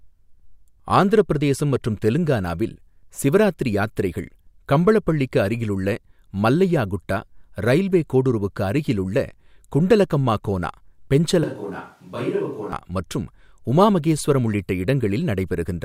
ஆந்திரப் பிரதேசம் மற்றும் தெலங்கானாவில், சிவராத்திரி யாத்திரைகள் கம்பளப்பள்ளிக்கு அருகிலுள்ள மல்லையா குட்டா, ரயில்வே கோடுருவுக்கு அருகிலுள்ள குண்டலகம்மா கோனா, பெஞ்சலகோனா, பைரவகோனா மற்றும் உமா மகேஸ்வரம் உள்ளிட்ட இடங்களில் நடைபெறுகின்றன.